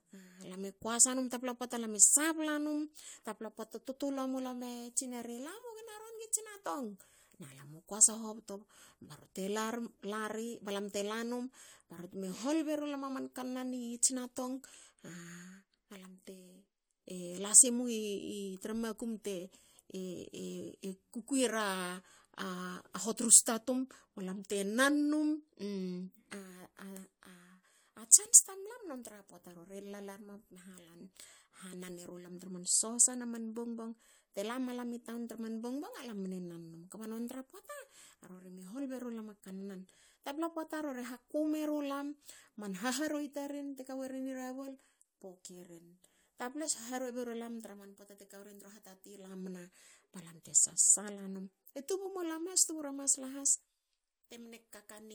Lame koasa num. tapla poata lame sabla num. tapla poata tutuluamulam e tsineri," lamu gena ron i tsinatong,"na lam u koasa hobto ba rorte lari. Balam te lanum. ba rorte me hol be rulam a man kannan i tsinatong balam te la simu tra makum te kui era hot rusta tum balam te nan num. a tsans tamlam nontra poata. Rore lala rme bte me hala. hanan eru lam tra man sohsa na man bongbong. Te la malam i taun tra man bongbong alam mne nan num. kba non tra pota, rori me hol be rulam a kannan. Tapla pota rore hakume rulam man haharuei taren teka woren rabol. pokeren. Taple haharuei be rulam tra man pota te ka weren tra hatati i lamna. balam te sasasla num- e tama mulam has e tubura masla has temne kakani